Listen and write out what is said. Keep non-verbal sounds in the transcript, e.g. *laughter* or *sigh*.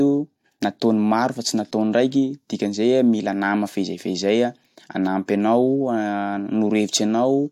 eto, nataony maro fa tsy nataony raiky dikan'izay iha mila nama fezay fezay iha anampy anao *hesitation* hanoro hevitry anao,